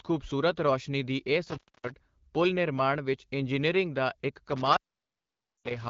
ਖੂਬਸੂਰਤ ਰੋਸ਼ਨੀ ਦੀ ਇਹ ਪੁਲ ਨਿਰਮਾਣ ਵਿੱਚ ਇੰਜੀਨੀਅਰਿੰਗ ਦਾ ਇੱਕ